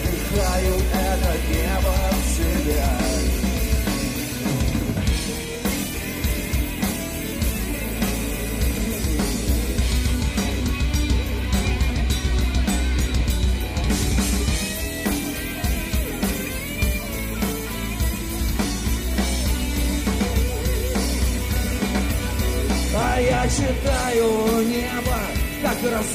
вдыхаю это небо в себе. читаю небо, как рассказ